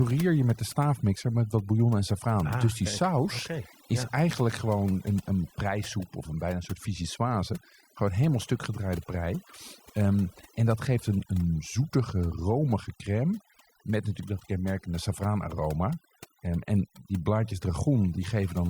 purier je met de staafmixer met wat bouillon en safraan. Ah, dus die saus is eigenlijk gewoon een, een prijssoep of een bijna een soort vichyssoise. Gewoon helemaal stuk gedraaide prei. Ehm, en dat geeft een, een zoetige, romige crème. Met natuurlijk dat kenmerkende safraanaroma. Um, en die blaadjes dragon, die geven dan